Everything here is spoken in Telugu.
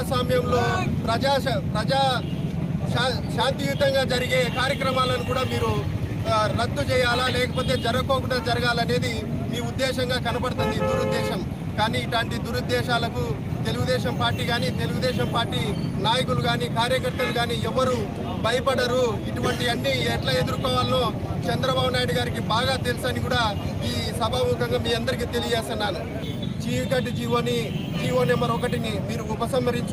ప్రజాస్వామ్యంలో ప్రజా ప్రజా శాంతియుతంగా జరిగే కార్యక్రమాలను కూడా మీరు రద్దు చేయాలా లేకపోతే జరగకోకుండా జరగాలనేది మీ ఉద్దేశంగా కనబడుతుంది కానీ ఇటువంటి దురుద్దేశాలకు తెలుగుదేశం పార్టీ కానీ తెలుగుదేశం పార్టీ నాయకులు కానీ కార్యకర్తలు కానీ ఎవరు భయపడరు ఇటువంటి అన్ని ఎట్లా ఎదుర్కోవాలో చంద్రబాబు నాయుడు గారికి బాగా తెలుసని కూడా ఈ సభాముఖంగా మీ అందరికీ తెలియజేస్తున్నాను చీకటి జీవోని జీవో నెంబర్ ఒకటిని మీరు ఉపసంహరించుకోవాలని